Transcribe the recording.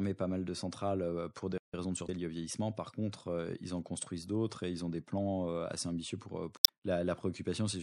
pas mal de centrales pour des raisons de sûreté liées au vieillissement. Par contre, ils en construisent d'autres et ils ont des plans assez ambitieux pour, la préoccupation, c'est